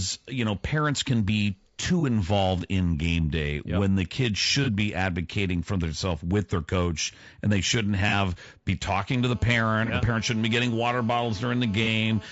you know parents can be too involved in game day yep. when the kids should be advocating for themselves with their coach and they shouldn't have be talking to the parent yep. the parent shouldn't be getting water bottles during the game